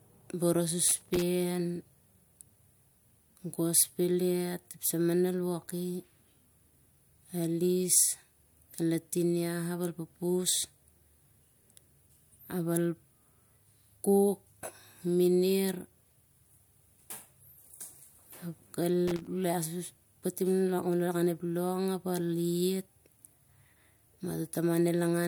boros sospen. gos pellet ep samah na al wok i, al his al atin iah ap al pupus ap al kuk mener ap kal losi kalakand ep long ap al iet ap matoh taman el angan